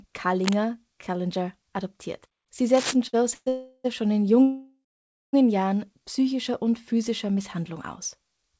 Kallinger Callinger adoptiert. Sie setzen Joseph schon in jungen Jahren psychischer und physischer Misshandlung aus.